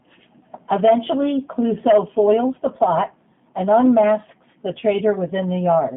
Eventually, Clouseau foils the plot and unmasks the traitor within the Yard.